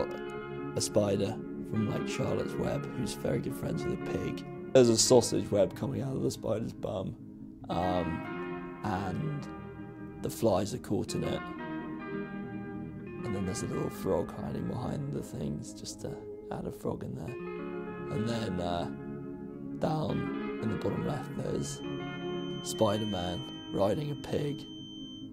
a spider from like Charlotte's Web, who's very good friends with a pig. There's a sausage web coming out of the spider's bum, um, and the flies are caught in it. And then there's a little frog hiding behind the things, just to add a frog in there. And then uh, down in the bottom left, there's Spider Man riding a pig